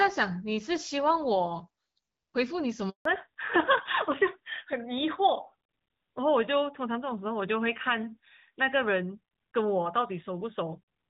在想，你是希望我回复你什呢？我就很疑惑。然后我就通常这种时候，我就会看那个人跟我到底熟不熟。